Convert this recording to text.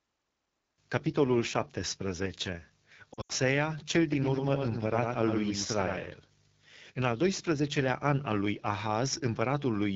Capitolul 17. Osea, cel din urmă împărat al lui Israel. În al 12-lea an al lui Ahaz, împăratul lui